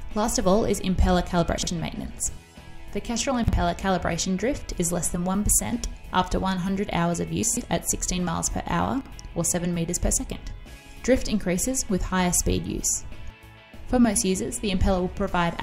Last of all is impeller calibration maintenance. The Kestrel impeller calibration drift is less than 1% after 100 hours of use at 16 miles per hour or 7 meters per second. Drift increases with higher speed use. For most users, the impeller will provide